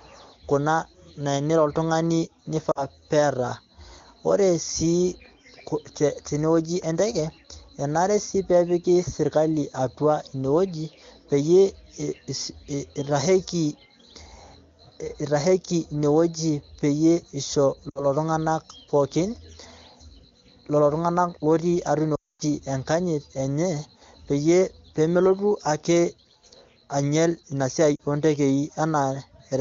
teniro oltungani nifaa pee eeta. ore sii teneweji enteke, enare sii pee epiki serkali atua ineweji peyie eitasheki ineweji pieyie eisho tunganak pookin otii atua ineweji enkanyit enye peyie melotu eke einyel inasaai oontekei anaa